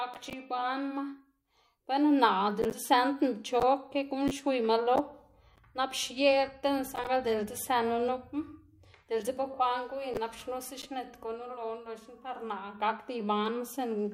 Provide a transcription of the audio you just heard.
gakc̲h̲e ibanma bueno naꞌ diꞌltse sëndná pchog ki guꞌn xwiyma lo nap xiëtená saꞌngl diꞌltse sënu nupna diꞌltse bukwaꞌn gwiyná nap xnuse xnit gunu loná gunu loxna par naꞌ gakda ibanma sin guꞌn